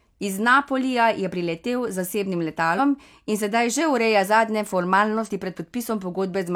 Iz Napolija je priletel z zasebnim letalom in sedaj že ureja zadnje formalnosti pred podpisom pogodbe z